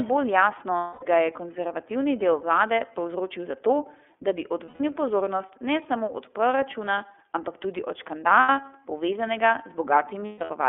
bolj jasno, ga je konservativni del vlade povzročil zato, da bi odvrnil pozornost ne samo od proračuna, ampak tudi od škandala, povezanega z bogatimi